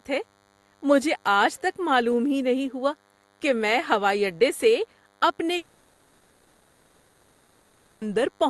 ہے! مجھے آج تک معلوم ہی نہیں ہوا کہ میں ہوائی اڈے سے اپنے اندر